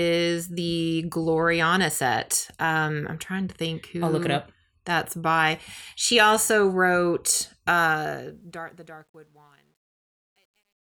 is the Gloriana set. Um, I'm trying to think who. I'll look it up. That's by. She also wrote uh, Dark, the Darkwood Wand, and, and